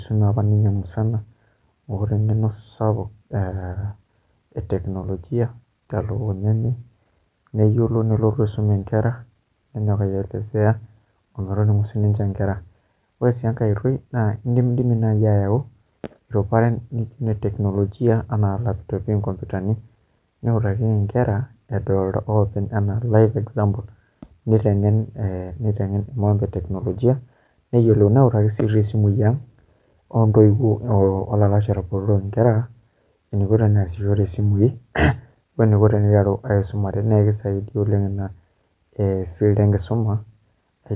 oisume apa ninye musana oota eng'eno sapuk ee teknolojia tiatua oloing'ang'e neyiolo nelotu aisum nkera nenyok aielezea ometoning'u sininche nkera, ore sii enkae oitoi naa indimidimi naai aayau iruparen e teknolojia enaa laptopi, inkompyutani niutakiki nkera edolta oopeny enaa live example niteng'en ee mambo e teknolojia neyiolou neutaki ti sii isimui ang' oo ntoiwuo oo olalashara botorok nkera amu kelo neasishore isimui eniko teniteru aisumare naa kisaidia ina field enkisuma